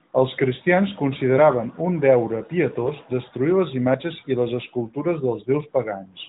Els cristians consideraven un deure pietós destruir les imatges i les escultures dels déus pagans.